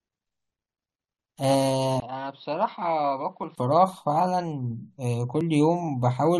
آه، أنا بصراحة باكل فراخ فعلا آه، كل يوم بحاول